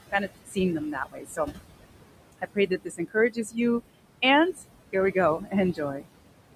kind of seeing them that way. So I pray that this encourages you. And here we go. Enjoy.